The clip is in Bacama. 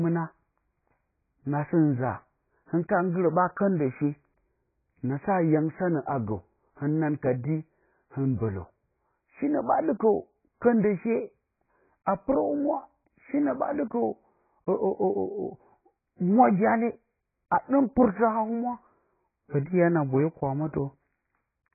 mɨna na sɨ nza hɨn ka nggɨrə ɓa kəndə she na saa yau sanə a gə hin nan ka dii hɨn bələ shi nə ɓa ɗɨkə kə də she a pɨrə humwa shi nə ɓa ɗɨ ə mwadiyale a ɗɨm pɨrtə a humwa ɓə tɨ ya na boyə kwamotə